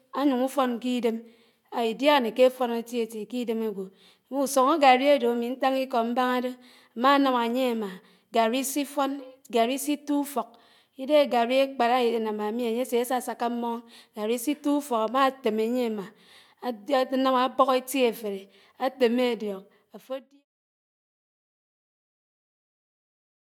anáñ úfón k’ídém. Édiá ánéké áfón étíetí k’ídém ágwó ùsùñ ágárrí ádó ámí ñtáñíké mbáná dé, ámá ánám ányé ámá gárri sífón, gárri sífò ùfók, ídéhé gárri ékpád énámá mí ányé sé ásásáká mmóñ, gárri sító ùfók ámátém ányé ámá ábók éfi áféré, átémé ádiók, áfò diá, ádiá ányú ùjùkò ánákòb árùrù kídém áfó ánùn